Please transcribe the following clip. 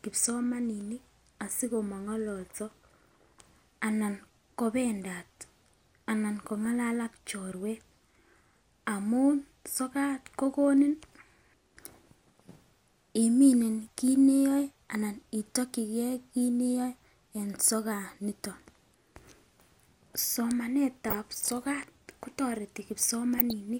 kipsomaninik asikomongololso anan kopendat anan kongalal ak chorwet amun sokat kokoni iminen kit neyoe anan itokigee kit neyoe anan sokat niton. Somanetab sokat kotoreti kipsomaninik